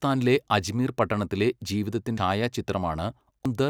രാജസ്ഥാനിലെ അജ്മീർ പട്ടണത്തിലെ ജീവിതത്തിൻ്റെ ഛായാചിത്രമാണ് ഓം ദർ